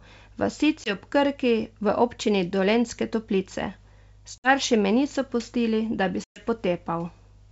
vasici ob Krki v občini Dolenjske Toplice: 'Starši me niso pustili, da bi potepal.